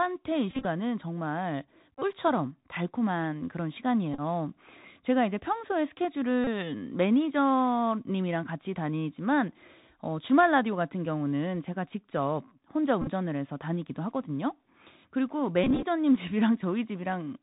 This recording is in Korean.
저한테 이 시간은 정말 꿀처럼 달콤한 그런 시간이에요. 제가 이제 평소에 스케줄을 매니저님이랑 같이 다니지만 어 주말 라디오 같은 경우는 제가 직접 혼자 운전을 해서 다니기도 하거든요. 그리고 매니저님 집이랑 저희 집이랑